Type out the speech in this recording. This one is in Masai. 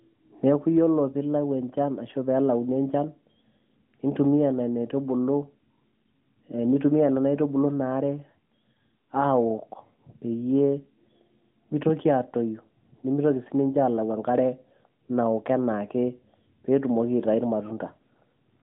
neeku yiolo piilau enchan ashu peelauni enchan nintumia nena aitubulu ee nitumia nena aitubulu in are aawok peyie mitoki atoyu nimitoki sininche aalau enkare nawok enaake peetumoki aitai irmatunda.